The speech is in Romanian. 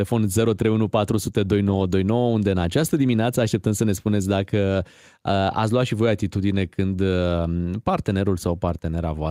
telefon 031 unde în această dimineață așteptăm să ne spuneți dacă ați luat și voi atitudine când partenerul sau partenera